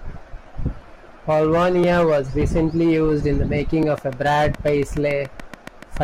Paulownia was recently used in the making of a Brad Paisley